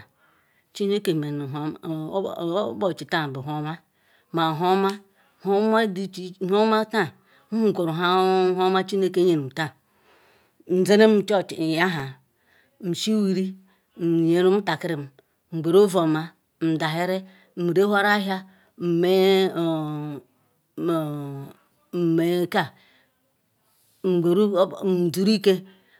chineke menu nhu obuchitan bu huoma. ma-huoma huoma dicheche nhuoma tan nhuqwuru huoma chineke yeru taan nzilem church nyaha nshiwuri nyeru omutakirim. nqweru ovuoma ndahiri nrehuru ahia nme-or-hu-nme ka nqweru nzirike